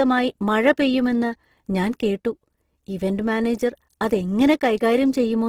ശക്തമായി മഴ പെയ്യുമെന്ന് ഞാൻ കേട്ടു , ഇവന്റ് മാനേജർ അത് എങ്ങനെ കൈകാര്യം ചെയ്യുമോ